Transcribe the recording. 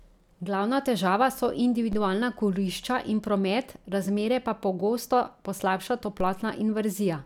Glavna težava so individualna kurišča in promet, razmere pa pogosto poslabša toplotna inverzija.